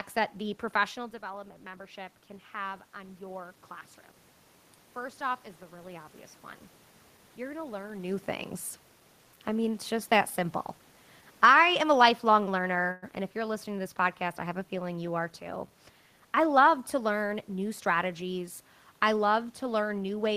that the professional development membership can have on your classroom. First off, is the really obvious one you're going to learn new things. I mean, it's just that simple. I am a lifelong learner, and if you're listening to this podcast, I have a feeling you are too. I love to learn new strategies, I love to learn new ways